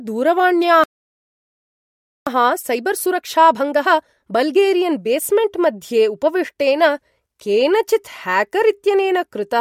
दूरवाण्याः सैबर्सुरक्षाभङ्गः बल्गेरियन्बेस्मेण्ट् मध्ये उपविष्टेन केनचित् ह्याकर् इत्यनेन कृतः